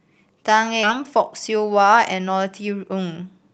Tan Ean Kiam Fock Siew Wah and Norothy Ng